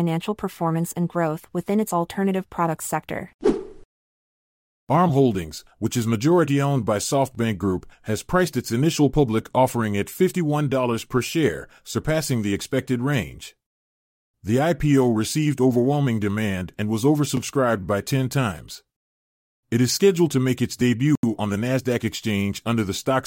financial performance and growth within its alternative products sector. ARM Holdings, which is majority owned by SoftBank Group, has priced its initial public offering at $51 per share, surpassing the expected range. The IPO received overwhelming demand and was oversubscribed by 10 times. It is scheduled to make its debut on the NASDAQ exchange under the stock